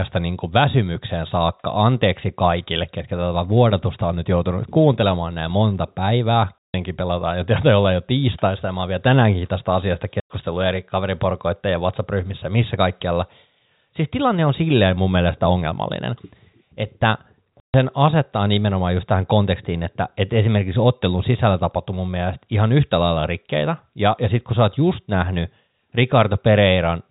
niin kuin väsymykseen saakka. Anteeksi kaikille, ketkä tätä vuodatusta on nyt joutunut kuuntelemaan näin monta päivää. Kuitenkin pelataan jo tätä ollaan jo tiistaista ja mä oon vielä tänäänkin tästä asiasta keskustellut eri ja WhatsApp-ryhmissä missä kaikkialla. Siis tilanne on silleen mun mielestä ongelmallinen, että – kun sen asettaa nimenomaan just tähän kontekstiin, että, että esimerkiksi ottelun sisällä tapahtui mun mielestä ihan yhtä lailla rikkeitä, ja, ja sitten kun sä oot just nähnyt Ricardo Pereiran